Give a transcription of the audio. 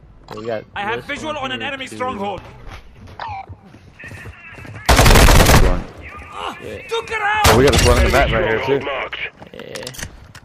We got I have visual on an enemy two. stronghold. Yeah. Oh, we got this one in the back right here too. Yeah.